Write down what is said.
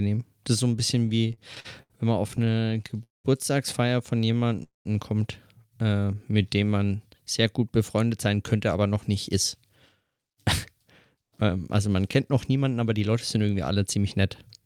angenehm. Das ist so ein bisschen wie, wenn man auf eine Geburtstagsfeier von jemandem kommt, äh, mit dem man sehr gut befreundet sein könnte, aber noch nicht ist. Ähm, also man kennt noch niemanden, aber die Leute sind irgendwie alle ziemlich nett.